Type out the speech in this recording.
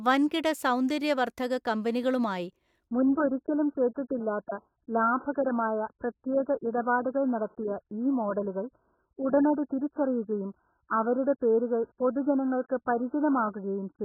വൻകിട സൗന്ദര്യവർദ്ധക കമ്പനികളുമായി മുൻപൊരിക്കലും കേട്ടിട്ടില്ലാത്ത ലാഭകരമായ പ്രത്യേക ഇടപാടുകൾ നടത്തിയ ഈ മോഡലുകൾ ഉടനടി തിരിച്ചറിയുകയും അവരുടെ പേരുകൾ പൊതുജനങ്ങൾക്ക് പരിചിതമാകുകയും